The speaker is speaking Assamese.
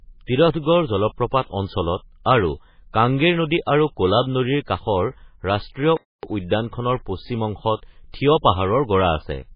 তিৰথগড় জলপ্ৰপাত অঞ্চলত আৰু কাংগেৰ নদী আৰু কোলাব নদীৰ কাষৰ ৰাষ্ট্ৰীয় উদ্যানখনৰ পশ্চিম অংশত থিয় পাহাৰৰ গৰা আছে।